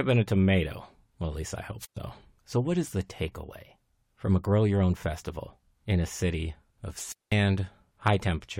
have been a tomato. Well, at least I hope so. So, what is the takeaway from a grow your own festival in a city of sand, high temperatures,